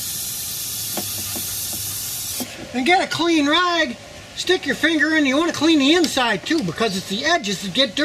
And get a clean rag. Stick your finger in. You want to clean the inside too because it's the edges that get